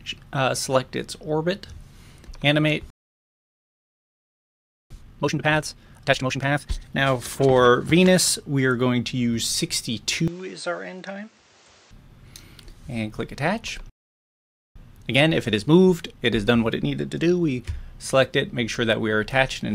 uh, select its orbit. Animate. Motion to paths. Attach to motion path. Now for Venus, we are going to use 62 is our end time. And click attach. Again, if it is moved, it has done what it needed to do. We select it, make sure that we are attached and